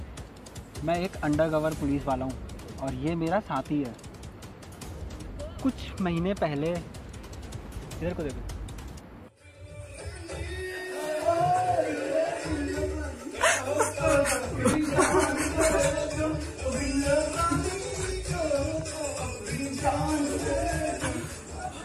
मैं एक undercover police वाला हूँ और ये मेरा साथी है कुछ महीने पहले इधर को देखो